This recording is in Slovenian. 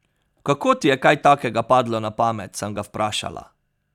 Kako ti je kaj takega padlo na pamet, sem ga vprašala.